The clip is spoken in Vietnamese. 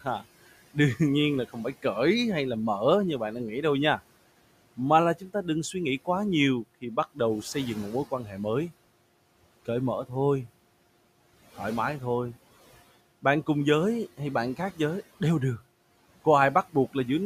đương nhiên là không phải cởi hay là mở như bạn đang nghĩ đâu nha mà là chúng ta đừng suy nghĩ quá nhiều khi bắt đầu xây dựng một mối quan hệ mới cởi mở thôi thoải mái thôi bạn cùng giới hay bạn khác giới đều được có ai bắt buộc là giữa